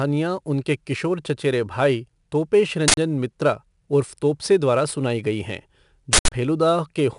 कहानियां उनके किशोर चचेरे भाई तोपेश रंजन मित्रा उर्फ तोप्से द्वारा सुनाई गई हैं, जो फेलुदा के